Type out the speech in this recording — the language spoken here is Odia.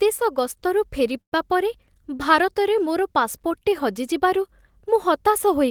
ବିଦେଶ ଗସ୍ତରୁ ଫେରିବା ପରେ, ଭାରତରେ ମୋର ପାସପୋର୍ଟଟି ହଜିଯିବାରୁ ମୁଁ ହତାଶ